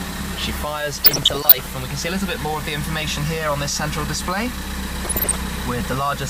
She fires into life, and we can see a little bit more of the information here on this central display with the larger